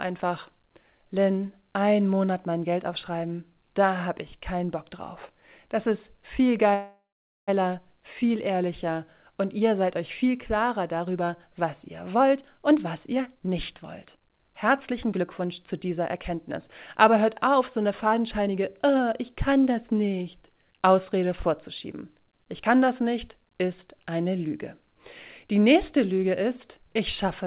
einfach, Lynn, einen Monat mein Geld aufschreiben, da habe ich keinen Bock drauf. Das ist viel geiler, viel ehrlicher und ihr seid euch viel klarer darüber, was ihr wollt und was ihr nicht wollt. Herzlichen Glückwunsch zu dieser Erkenntnis. Aber hört auf, so eine fadenscheinige oh, Ich kann das nicht Ausrede vorzuschieben. Ich kann das nicht ist eine Lüge. Die nächste Lüge ist Ich schaffe